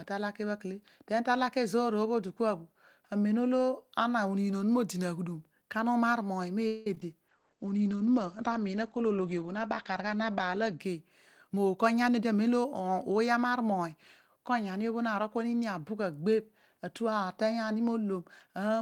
talake pake le, den ta laka ezoor obha odi laus bho gren olo onin onuna odi na aghudum lasina imar meede mouny uniin onuña, ada, anatamiin akoz ologhi obho na kar na baal agei mo ouko onyani odi amen olo amar onyani obho moony po da rol kua nini a bugh a gbebh enter ateeng in, moelom. camor